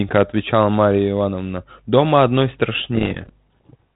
– отвечала Марья Ивановна, – дома одной страшнее».